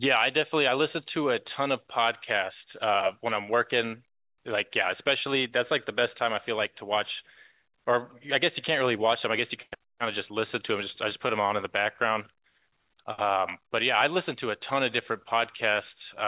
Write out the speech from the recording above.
Yeah, I definitely I listen to a ton of podcasts uh when I'm working. Like, yeah, especially that's like the best time I feel like to watch or I guess you can't really watch them. I guess you kind of just listen to them. Just I just put them on in the background. Um, but yeah, I listen to a ton of different podcasts.